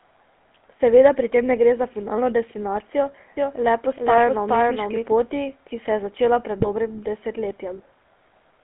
Seveda pri tem ne gre za finalno destinacijo, le postajo na umetniški poti, ki se je začela pred dobrim desetletjem.